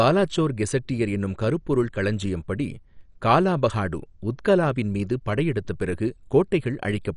Balasore gazetteer என்னும் கருப்பொருள் களஞ்சியம் படி, காலாபஹாடு உத்கலாவின் மீது படையெடுத்த பிறகு கோட்டைகள்